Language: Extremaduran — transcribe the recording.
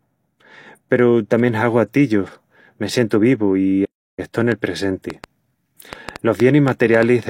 Peru tamién hagu atillus, me sientu vivu i estó nel presenti. Los bienis materialis,